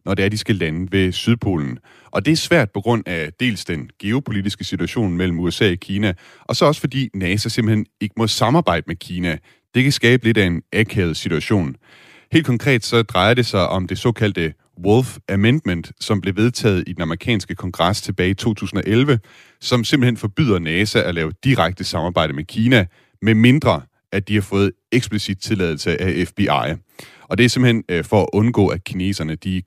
når det er, at de skal lande ved Sydpolen. Og det er svært på grund af dels den geopolitiske situation mellem USA og Kina, og så også fordi NASA simpelthen ikke må samarbejde med Kina. Det kan skabe lidt af en akavet situation. Helt konkret så drejer det sig om det såkaldte Wolf Amendment, som blev vedtaget i den amerikanske kongres tilbage i 2011, som simpelthen forbyder NASA at lave direkte samarbejde med Kina, med mindre at de har fået eksplicit tilladelse af FBI. Og det er simpelthen øh, for at undgå, at kineserne de